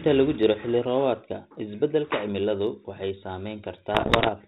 Inta lagu jiro xilli-roobaadka, isbeddelka cimiladu waxay saameyn kartaa waraabka.